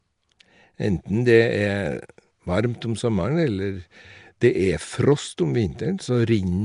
Enten det er varmt om sommeren eller det er frost om vinteren, så renner